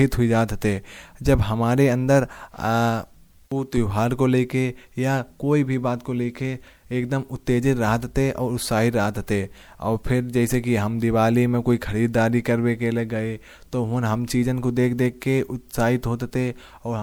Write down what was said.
रहते थे। जैसे ही हम दीवाली पर खरीदारी करने जाते थे। तो हम चीजों को देख देख कर उत्साहित होते थे और